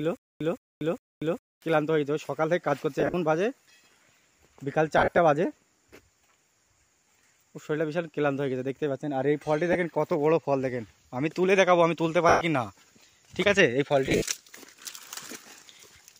ক্লান্ত হয়ে যেত সকাল থেকে কাজ করছে এখন বাজে বিকাল চারটা বাজে শরীরটা বিশাল ক্লান্ত হয়ে গেছে দেখতে পাচ্ছেন আর এই ফলটি দেখেন কত বড় ফল দেখেন আমি তুলে দেখাবো আমি তুলতে কি না ঠিক আছে এই ফলটি